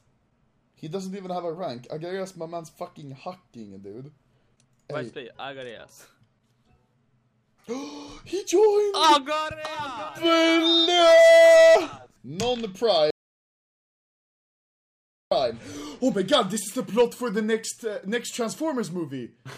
He doesn't even have a rank. Agareas, my man's fucking hacking, dude. Hey. Let's play Agareas. he joined! Agareas! Agareas! Non-prime Prime. Oh my god, this is the plot for the next uh, next Transformers movie.